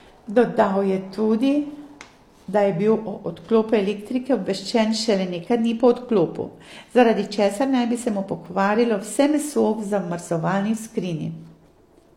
Dodal je tudi, da je bil o odklopu elektrike obveščen šele nekaj dni po odklopu, zaradi česar naj bi se mu pokvarilo vse meso v zamrzovalni skrinji.